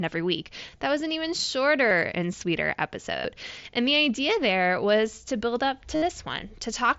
every week. That was an even shorter and sweeter episode. And the idea there was to build up to this one, to talk